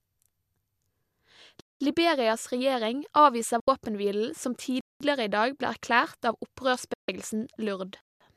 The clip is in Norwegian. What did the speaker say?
Liberias regjering avviser våpenhvilen som tidligere i dag ble erklært av opprørsbevegelsen LURD.